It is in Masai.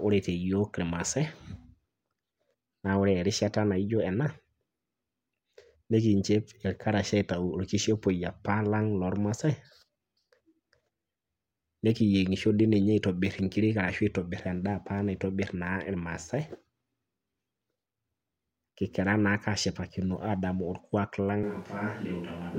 ore teyiook irmaasai naa ore erishata naijo ena nekinchep irkarash aitau olkishepoi apa lang' lormasai nekiyieng'isho dii ninye aitobirr inkirik arashu aitobirr endaa apa naitobirr naa ilmaasai kikira anake ashipakino adamu orkwaak lang apa le utamaduni